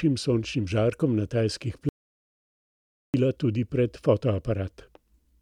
sončnim žarkom na tajskih stopila tudi pred fotoaparat.